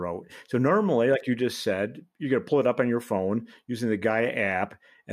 route. So normally, like you just said, you're going to pull it up on your phone using the Gaia app,